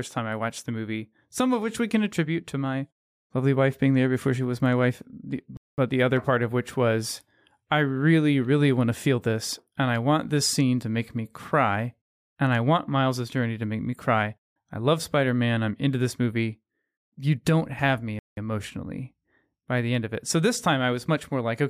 time I watched the movie. Some of which we can attribute to my lovely wife being there before she was my wife, but the other part of which was I really, really want to feel this, and I want this scene to make me cry, and I want Miles' journey to make me cry. I love Spider Man. I'm into this movie. You don't have me emotionally by the end of it. So this time I was much more like,